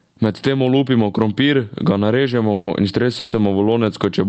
Medtem olupimo krompir, ga narežemo in stresemo v lonec k